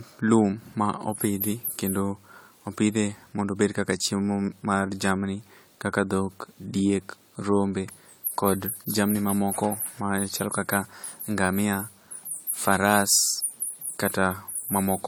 lum ma opidhi kendo opidhe mondo obed kaka chiemo mar jamni kaka dhok, diek , rombe kod jamni mamoko machalo kaka ngamia, faras kata mamoko